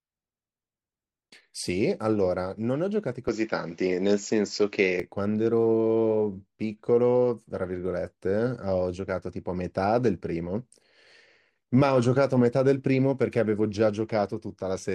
Sì, allora, non ne ho giocati così tanti, nel senso che quando ero piccolo, tra virgolette, ho giocato tipo a metà del primo, ma ho giocato a metà del primo perché avevo già giocato tutta la serie